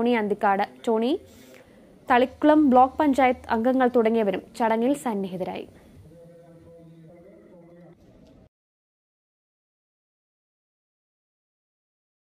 Anthikad Tony Thalikkulam block panchayat അംഗങ്ങൾ തുടങ്ങിയവരും ചടങ്ങിൽ സന്നിഹിതരായി